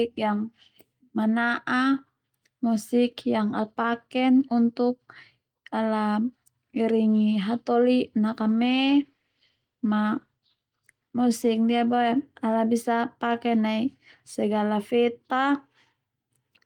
yang mana'a musik yang al paken untuk ala iringi hatoli nakame ma musik ndia boe ala bisa paken nai segala feta